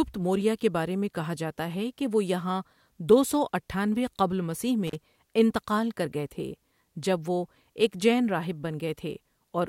موریہ کے بارے میں کہا جاتا ہے کہ وہ یہاں دو سو اٹھانوے قبل مسیح میں انتقال کر گئے تھے جب وہ ایک جین راہب بن گئے تھے اور